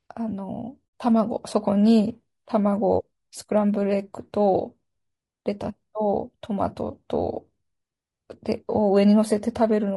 あの、卵、そこに卵、スクランブルエッグと、レタスと、トマトと、で、を上に乗せて食べるの